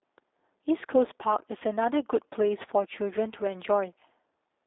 East Coast Park is another good place for children to enjoy